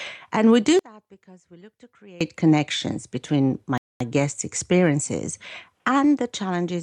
And we do that because we look to create connections between my guests' experiences and the challenges